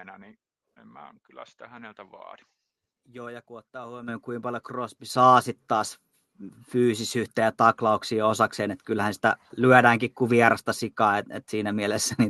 niin en mä kyllä sitä häneltä vaadi. Joo, ja kun ottaa huomioon, kuinka paljon Crosby saa sitten taas fyysisyyttä ja taklauksia osakseen, että kyllähän sitä lyödäänkin kuin vierasta sikaa, että et siinä mielessä. Niin